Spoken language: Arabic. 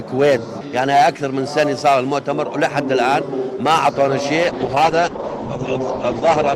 الكويت يعني أكثر من سنة صار المؤتمر ولحد الآن ما أعطونا شيء وهذا الظاهرة